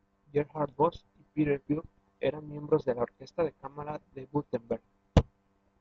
Gerhard Voss y Peter Buck eran miembros de la Orquesta de Cámara de Wurtemberg.